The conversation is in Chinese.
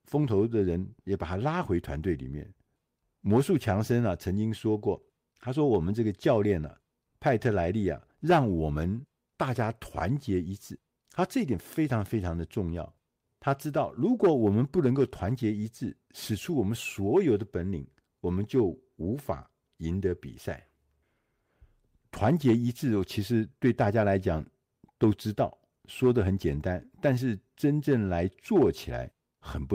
风头的人，也把他拉回团队里面。魔术强森啊，曾经说过，他说：“我们这个教练呢，派特莱利啊，让我们大家团结一致。”他这一点非常非常的重要。他知道，如果我们不能够团结一致，使出我们所有的本领，我们就无法赢得比赛。团结一致，哦，其实对大家来讲都知道，说的很简单，但是真正来做起来很不